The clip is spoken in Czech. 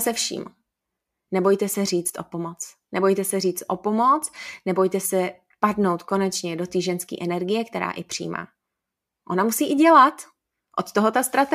se vším. Nebojte se říct o pomoc. Nebojte se říct o pomoc, nebojte se padnout konečně do té ženské energie, která i přijímá. Ona musí i dělat, od toho ta